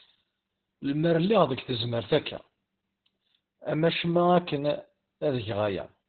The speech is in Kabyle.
Lemer lliɣ deg tezmert akka am acemma akken ad egeɣ aya.